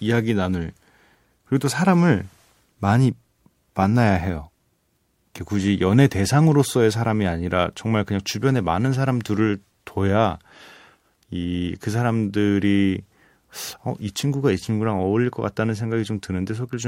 이야기 나눌 그래도 사람을 많이 만나야 해요. 굳이 연애 대상으로서의 사람이 아니라 정말 그냥 주변에 많은 사람들을 둬야 이 그 사람들이 어, 이 친구가 이 친구랑 어울릴 것 같다는 생각이 좀 드는데 소개를 좀